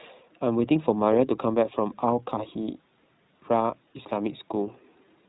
I am waiting for Maria to come back from Al Khairiah Islamic School